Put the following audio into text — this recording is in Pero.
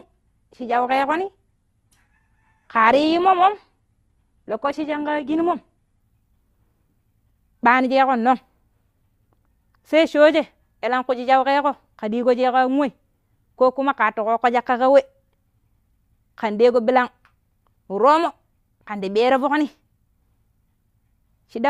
shi shaukeƙoni? ƙari yimmo mom lokaci shiƙƙa kishimom ɓanisheƙonong sai shoje elanshi sauƙeƙo ƙe ɗiiko cakka moi kokuma katoƙoƙo caƙƙa ƙawe ƙanɗeko ɓilang wu roomo ƙandi ɓeero foƙni shidam